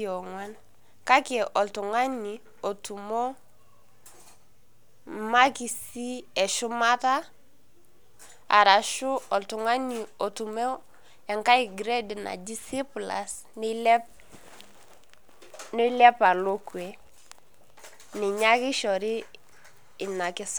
e ong'uan, kake oltung'ani otumo makisi eshumata, arashu oltung'ani otumo enkae grade naji C plus nilep, nilep alo kue. Ninye ake ishori ina